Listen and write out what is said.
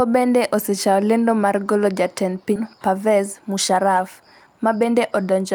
bende osechayo lendo mar golo Jatend Piny Pervez Musharraf, mabende odonjore